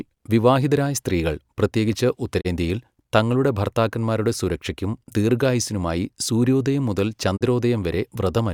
വിവാഹിതരായ സ്ത്രീകൾ, പ്രത്യേകിച്ച് ഉത്തരേന്ത്യയിൽ, തങ്ങളുടെ ഭർത്താക്കന്മാരുടെ സുരക്ഷയ്ക്കും ദീർഘായുസ്സിനുമായി സൂര്യോദയം മുതൽ ചന്ദ്രോദയം വരെ വ്രതം